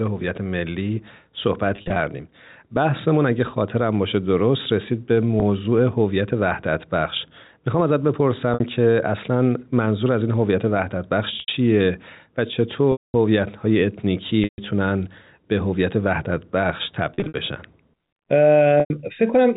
هویت ملی صحبت کردیم. بحثمون اگه خاطرم باشه درست رسید به موضوع هویت وحدت بخش. میخوام ازت بپرسم که اصلا منظور از این هویت وحدت بخش چیه و چطور هویت های اتنیکی میتونن به هویت وحدت بخش تبدیل بشن؟ فکر کنم